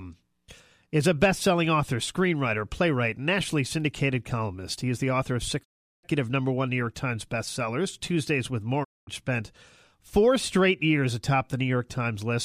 is a best-selling author, screenwriter, playwright, nationally syndicated columnist. He is the author of six consecutive number one New York Times bestsellers. Tuesdays with Morrie, which spent four straight years atop the New York Times list,